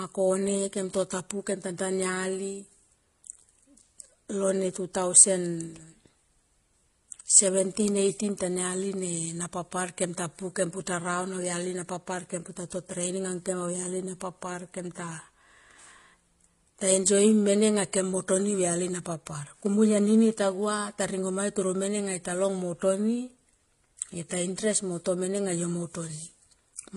Anga kone kem to ta pua kem ta pua kem ta tania li lone two thousand and seventeen and eighteen tania li na pa par kem ta pua kem ta raun au yali nanapar kem ta pu kem ta raun au yali napapar kem pua ta to treining ang kem au yali napapar kem ta enjoim mene nga kem mo toni au yali napapar kumui anini yo ta gua ta ringoma yo toro mene ma anga ta long mo toni yo ta intres mo to mene nga yo mo toni. Mo